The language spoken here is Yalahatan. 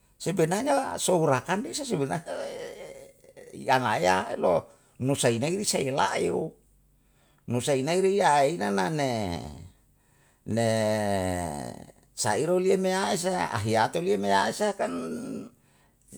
sebenarnya sou ra kam me bisa sebenarnya i an laela nusa inai sei la'a nusa inai le yai ina na ne sa iroliyal me ai sa ahiyate lia me ai sa, kan